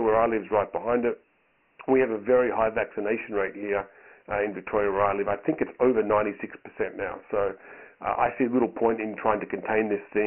where I live, is right behind it. We have a very high vaccination rate here uh, in Victoria where I live. I think it's over 96% now. So uh, I see little point in trying to contain this